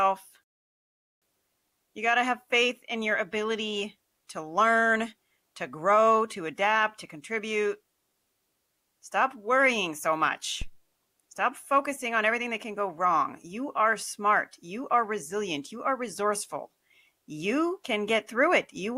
You got to have faith in your ability to learn, to grow, to adapt, to contribute. Stop worrying so much. Stop focusing on everything that can go wrong. You are smart. You are resilient. You are resourceful you can get through it. You